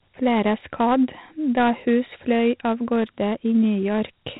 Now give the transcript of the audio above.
Flere ble skadd da hus fløy av gårde i New York.